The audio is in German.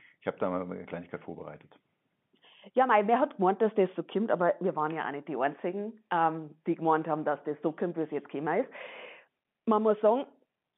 ich habe da mal eine Kleinigkeit vorbereitet. Ja, mein, wer hat gemeint, dass das so kommt? Aber wir waren ja auch nicht die Einzigen, ähm, die gemeint haben, dass das so kommt, wie es jetzt gekommen ist. Man muss sagen,